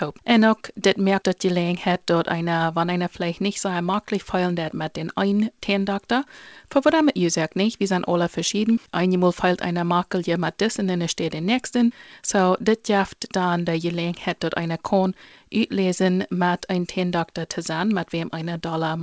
hob. Und auch det merkt dass die Gelegenheit dort einer, wenn einer vielleicht nicht so möglich feilen dat mit den Eintendokter, für warum ihr sagt nicht, wir sind alle verschieden, einmal feilt einer Makel hier mit das und dann steht der nächsten, so det jaft dan de gelegenheid dat einer kon uitlezen mit een teendokter te zijn met wem einer dollar